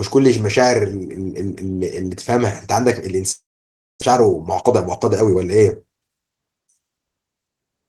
كل المشاعر ال- ال- ال- ال- اللي تفهمها انت عندك الانسان مشاعره معقده معقده قوي ولا ايه